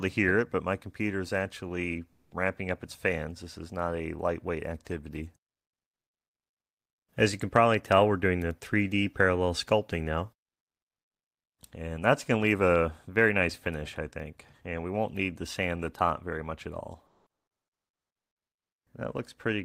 to hear it, but my computer is actually ramping up its fans. This is not a lightweight activity. As you can probably tell, we're doing the 3D parallel sculpting now. And that's going to leave a very nice finish, I think. And we won't need to sand the top very much at all. That looks pretty